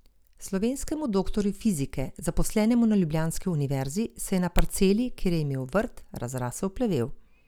Slovenskemu doktorju fizike, zaposlenemu na ljubljanski univerzi, se je na parceli, kjer je imel vrt, razrasel plevel.